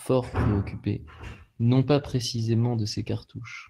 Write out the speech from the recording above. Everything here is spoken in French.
fort préoccupé, non pas précisément de ses cartouches.